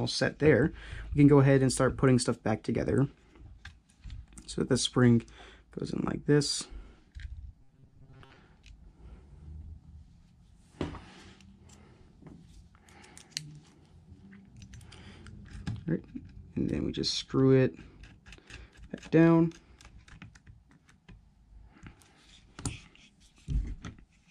all set there, we can go ahead and start putting stuff back together. So the spring goes in like this. right? and then we just screw it back down.